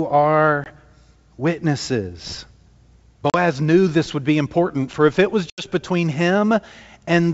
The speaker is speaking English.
are witnesses. Boaz knew this would be important, for if it was just between him and